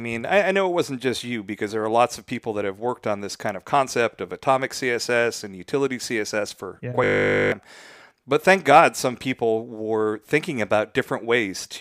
mean, I, I, know it wasn't just you because there are lots of people that have worked on this kind of concept of atomic CSS and utility CSS for yeah. quite time. But thank God some people were thinking about different ways